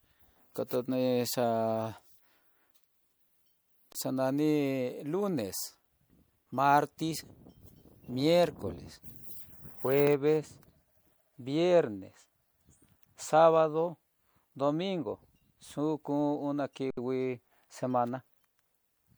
Kotonexa xanani, he lunes, martis, miercoles, jueves, viernes, sabado, domingo, xuku una kingui semana.